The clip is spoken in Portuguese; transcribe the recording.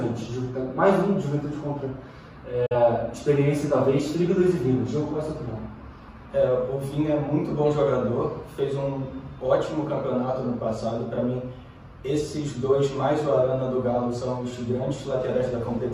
Mais um de Juventude contra é, experiência, talvez, Felipe 2 e O Jogo com essa É, o Vinha é muito bom jogador, fez um ótimo campeonato no passado. Para mim, esses dois, mais o Arana do Galo, são os grandes laterais da